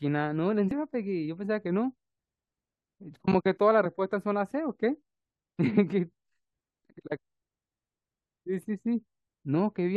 máquina. No, en serio la pegué. Yo pensaba que no. Como que todas las respuestas son la C, ¿o qué? que la- Sí, sí, sí. No, qué